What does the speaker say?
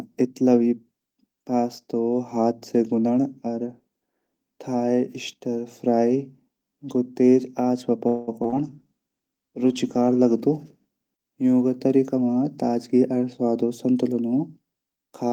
इतलो पास्ता हाथ से गुदण तेज आःच पर पकाण रूचिकार लगदू। यू तरीका स्वादा संतुलन